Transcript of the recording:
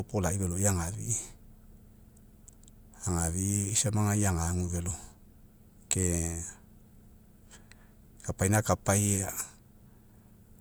apolai veloi agafia. Agofi'i samagai agu velo. Ke kapaina akapai,